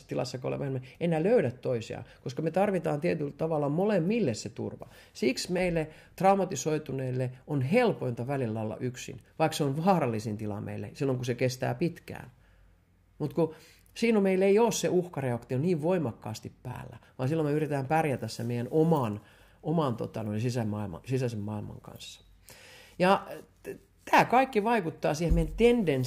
tilassa oleva ihminen enää löydä toisiaan, koska me tarvitaan tietyllä tavalla molemmille se turva. Siksi meille traumatisoituneille on helpointa välillä olla yksin, vaikka se on vaarallisin tila meille silloin, kun se kestää pitkään. Mutta kun siinä meillä ei ole se uhkareaktio niin voimakkaasti päällä, vaan silloin me yritetään pärjätä se meidän oman, oman tota, sisäisen maailman kanssa. Ja Tämä kaikki vaikuttaa siihen meidän tendenssiin